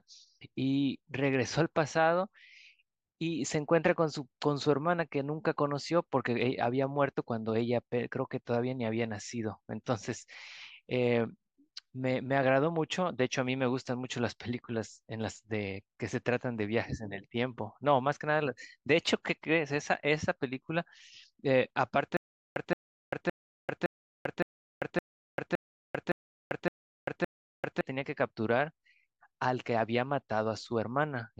y regresó al pasado y se encuentra con su, con su hermana que nunca conoció porque e- había muerto cuando ella ape- creo que todavía ni había nacido. Entonces, eh, me, me agradó mucho. De hecho, a mí me gustan mucho las películas en las de que se tratan de viajes en el tiempo. No, más que nada, las- de hecho, ¿qué crees? Esa, esa película eh, aparte tenía que capturar al que había matado a su hermana